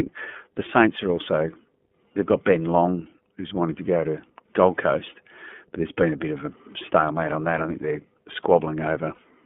the Saints are also they've got Ben Long who's wanting to go to Gold Coast, but there's been a bit of a stalemate on that. I think they're squabbling over